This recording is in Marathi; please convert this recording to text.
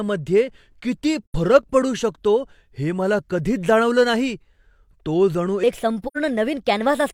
करण्यामध्ये किती फरक पडू शकतो हे मला कधीच जाणवलं नाही. तो जणू एक संपूर्ण नवीन कॅनव्हास